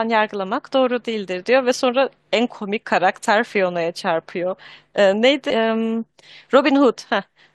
yargılamak doğru değildir diyor ve sonra en komik karakter Fiona'ya çarpıyor. Ee, neydi? em, Robin Hood. Heh,